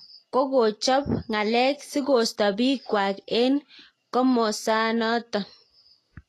ko kokojap ngalek si kosta pik kwang eng komosan naton